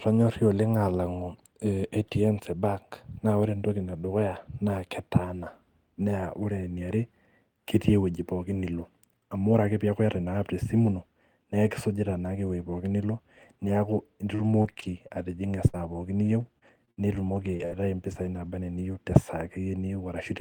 metonyorri oleng alang'u eh ATMs e bank naa ore entoki edukuya naa ketaana naa ore eniare ketii ewueji pookin nilo amu ore ake peeku iyata ina app tesimu ino neekisujita naake ewuei pooki nilo niaku itumoki atijing'a esaa pooki niyieu nitumoki aitai impisai naaba enaa iniyieu tesaa akeyie niyieu arashu